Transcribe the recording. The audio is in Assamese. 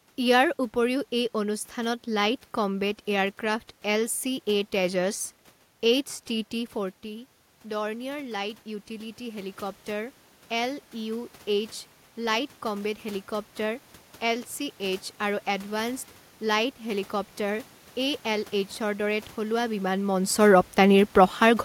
ইয়াৰ উপৰিও এই অনুষ্ঠানত light combat aircraft LCA Tejas, HT T forty, Dornier light utility helicopter LUH, light combat helicopter LCH আৰু এডভান্সড লাইট হেলিকপ্টাৰ এএলএইচৰ দৰে থলুৱা বিমান মঞ্চৰ ৰপ্তানিৰ প্ৰসাৰ